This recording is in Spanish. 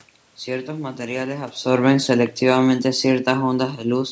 Ciertos materiales absorben selectivamente ciertas ondas de luz,